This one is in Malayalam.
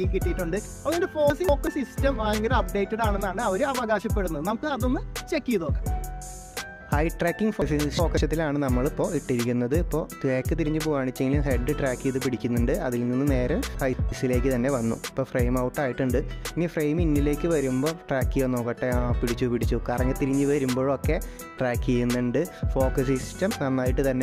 കിട്ടിയിട്ടുണ്ട് അതിന്റെ ഫോക്കസിംഗ് സിസ്റ്റം ഭയങ്കര അപ്ഡേറ്റഡ് ആണെന്നാണ് അവർ അവകാശപ്പെടുന്നത് നമുക്ക് അതൊന്ന് ചെക്ക് ചെയ്ത് നോക്കാം ഹൈ ട്രാക്കിംഗ് ഫോക്കസ് സിസ്റ്റത്തിലാണ് നമ്മളിപ്പോൾ ഇട്ടിരിക്കുന്നത് ഇപ്പോൾ തേക്ക് തിരിഞ്ഞ് പോകുകയാണെച്ചെങ്കിലും ഹെഡ് ട്രാക്ക് ചെയ്ത് പിടിക്കുന്നുണ്ട് അതിൽ നിന്ന് നേരെ ഹൈസിലേക്ക് തന്നെ വന്നു ഇപ്പോൾ ഫ്രെയിം ഔട്ട് ആയിട്ടുണ്ട് ഇനി ഫ്രെയിം ഇന്നിലേക്ക് വരുമ്പോൾ ട്രാക്ക് ചെയ്യാൻ നോക്കട്ടെ ആ പിടിച്ചു പിടിച്ചു കറങ്ങി തിരിഞ്ഞ് വരുമ്പോഴൊക്കെ ട്രാക്ക് ചെയ്യുന്നുണ്ട് ഫോക്കസ് സിസ്റ്റം നന്നായിട്ട്